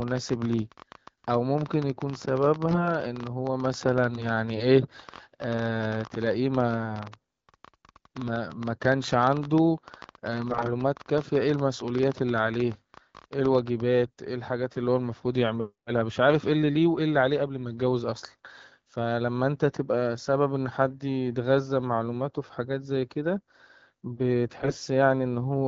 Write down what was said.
مناسب ليه او ممكن يكون سببها ان هو مثلا يعني ايه آه تلاقيه ما ما ما كانش عنده آه معلومات كافية ايه المسؤوليات اللي عليه ايه الواجبات ايه الحاجات اللي هو المفروض يعملها مش عارف ايه اللي ليه وايه اللي عليه قبل ما يتجوز اصلا فلما انت تبقى سبب ان حد يتغذى معلوماته في حاجات زي كده بتحس يعني ان هو